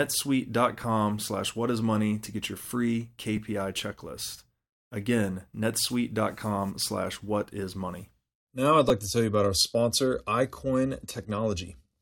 netsuite.com slash whatismoney to get your free KPI checklist. Again, netsuite.com slash what is money. Now I'd like to tell you about our sponsor, iCoin Technology.